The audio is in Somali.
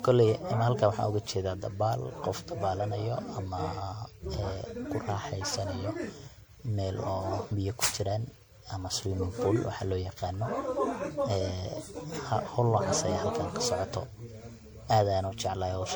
koley ha; lkan waxn oga jedaa dabaal qof dabalanayo ama kuraaxeysanayo mel oo biya kujiran ama swimming pool waxa loo yaqaano ee howl nocaas aya halkan kasocoto aad ayan ujeclahay